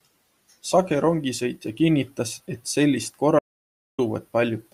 Sage rongisõitja kinnitas, et sellist korraldust kiruvad paljud